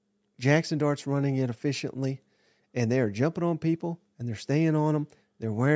Jackson Dart's running it efficiently, and they are jumping on people and they're staying on them. They're wearing